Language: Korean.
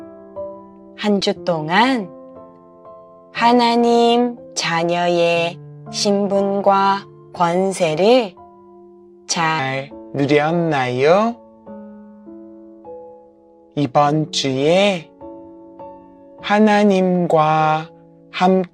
4주 동안 하나님 자녀의 신분과 권세를 잘 누렸나요? 이번 주에 하나님과